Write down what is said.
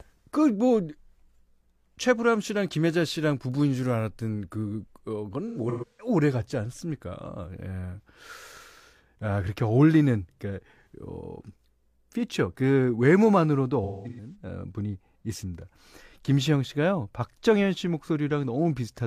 그뭐 최불암 씨랑 김혜자 씨랑 부부인 줄 알았던 그, 어, 건 오래, 꽤 오래 갔지 않습니까? 예. 아, 그렇게 어울리는, 그까 그러니까, 어, 피처, 그 외모만으로도 어울리는 어, 분이 있습니다. 김시영 씨가요, 박정현 씨 목소리랑 너무 비슷하다고